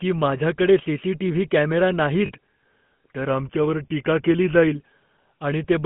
की माझ्याकडे CCTV. Camera नाहीत तर आमच्यावर टीका केली जाईल आणि ते